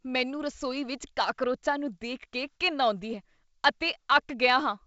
ਮੈਂ ਰਸੋਈ ਵਿੱਚ ਕਾਕਰੋਚਾਂ ਨੂੰ ਦੇਖ ਕੇ ਘਿਣ ਆਉਂਦੀ ਹੈ ਅਤੇ ਅੱਕ ਗਿਆ ਹਾਂ।